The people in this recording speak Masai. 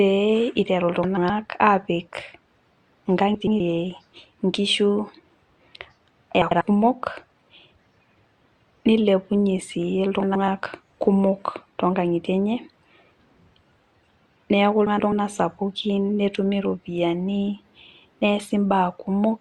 pee eiteru ltunganak apik nkishu aa kumok nilipunye sii iltunganak toonkangitie enye ,neeku iltunganak sapukin netumi ropiyiani neesi mbaa kumok.